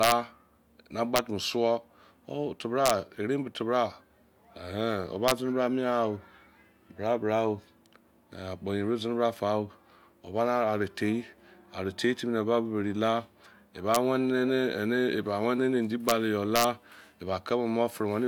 la suo oh tebra oh ere mo tebra o ehn o zine bra mien o bra bra o ehn akpo yerin bo zine bra fa o. ware re tei timi ne ba buboru la ba usene ne indi gbale ur la eba keme mo fere wene me